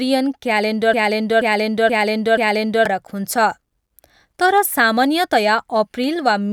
क्यालेन्डरमा फरक हुन्छ तर सामान्यतया अप्रिल वा